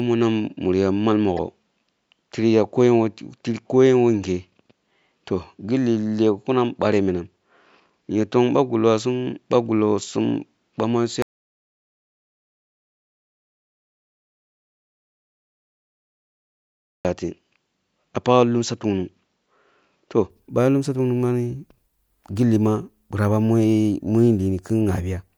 munam murya malmogho tikya koyen ko tikya koyen ko nghe toh, gilli lep kunam bareninam yatok ba gullah sum ba gulloh sum bama su talatin, ah pakha lumsa tungnung toh, ba lumsa tungnung bani ma gilli biraba min li kin ghabiya